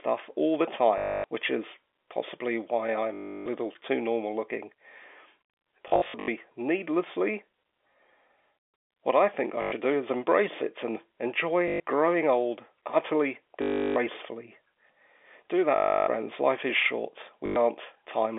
stuff all the time, which is possibly why I'm little too normal looking. Possibly needlessly. What I think I should do is embrace it and enjoy growing old utterly disgracefully. Do that, friends. Life is short. We aren't Time